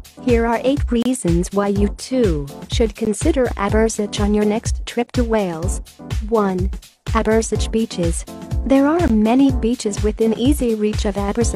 Here are 8 reasons why you too should consider Abersoch on your next trip to Wales. 1. Abersoch Beaches. There are many beaches within easy reach of Abersoch.